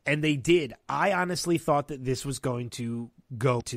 and they did. I honestly thought that this was going to go into